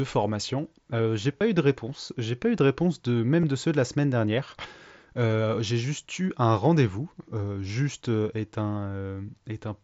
formation, j'ai pas eu de réponse, j'ai pas eu de réponse de même de ceux de la semaine dernière. j'ai juste eu un rendez-vous. juste est un, est un